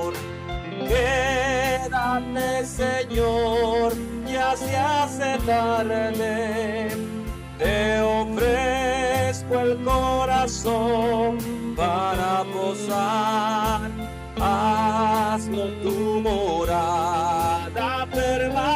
Señor, ya se hace tarde. Te ofrezco el corazón para posar. Hazlo tu morada